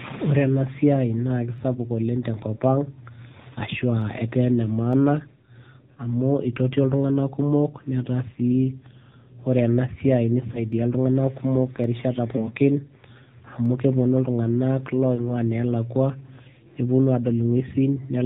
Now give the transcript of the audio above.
ore ena siai naa kisapuk oleng tenkop ang ashu aa etaa ene maana. amu itotio iltunganak kumok netaa sii, ore ena siai nisaidia iltunganak kumok enkata pookin, amu kepuonu iltunganak loing'uaa ineelakua, nepuonu aadol ing'uesin,